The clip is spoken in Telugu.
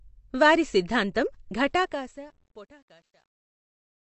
వారి సిద్ధాంతం ఘఠాకాశ పొఠాకాశ.